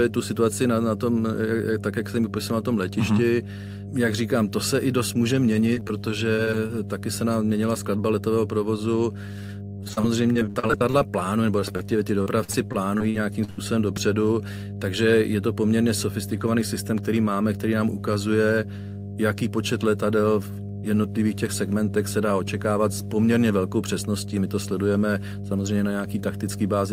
tu situaci na, na tom, jak, tak jak jsem popisoval na tom letišti. Mm-hmm. Jak říkám, to se i dost může měnit, protože taky se nám měnila skladba letového provozu. Samozřejmě ta letadla plánují, nebo respektive ti dopravci plánují nějakým způsobem dopředu, takže je to poměrně sofistikovaný systém, který máme, který nám ukazuje, jaký počet letadel v jednotlivých těch segmentech se dá očekávat s poměrně velkou přesností. My to sledujeme samozřejmě na nějaký taktický bázi